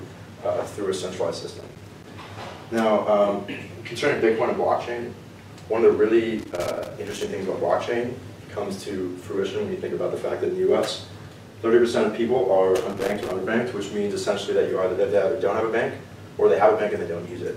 uh, through a centralized system. Now, um, concerning Bitcoin and blockchain, one of the really uh, interesting things about blockchain comes to fruition when you think about the fact that in the US, 30% of people are unbanked or underbanked, which means essentially that you either don't have a bank, or they have a bank and they don't use it.